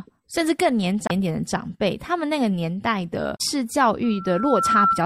甚至更年长点点的长辈，他们那个年代的识教育的落差比较